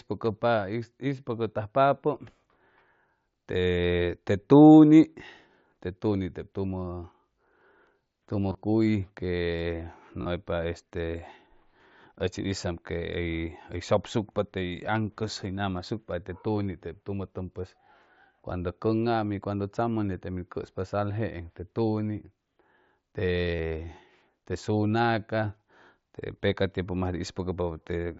ispʉcʉpa ispʉcʉtajpapʉ te te tuny te tuny tep tumʉ tumʉ cuy que nʉmʉypa este ʉchin hizam quey hʉy sʉpsucpa tey aŋcʉs hʉy nama asucpa te tuny tep tumʉ tʉm pues cuando cʉŋaam y cuando tzamʉ nete min cʉspa sal jeeŋ te tuny te sunaca te pecatiempu masde ispʉkpapʉ te